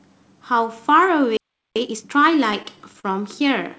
how far away is Trilight from here